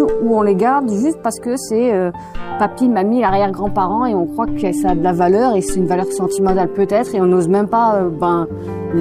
ou on les garde juste parce que c'est euh, papy, mamie, l'arrière-grand-parent, et on croit que ça a de la valeur, et c'est une valeur sentimentale peut-être, et on n'ose même pas euh, ben,